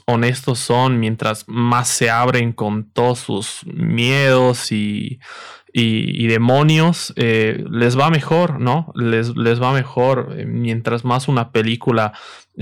honestos son, mientras más se abren con todos sus miedos y, y, demonios, eh, les va mejor, ¿no? Les, les va mejor eh, mientras más una película